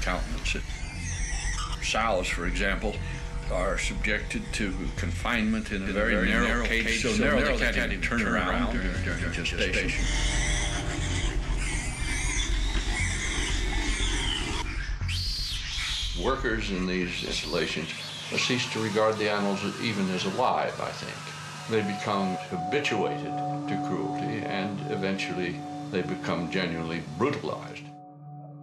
countenance it sows, for example, are subjected to confinement in a very narrow cage, so narrow they can't even turn around during, during gestation. Workers in these installations cease to regard the animals even as alive, I think. They become habituated to cruelty and eventually they become genuinely brutalized.